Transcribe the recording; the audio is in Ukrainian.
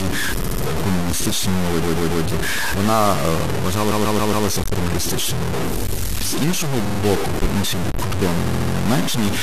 е, комуністичній молоді. Вона е, вважалася формалістичною. З іншого боку, по інший бік кордону в Німеччині,